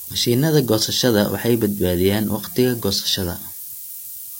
Mashiinnada goosashada waxay badbaadiyaan wakhtiga goosashada.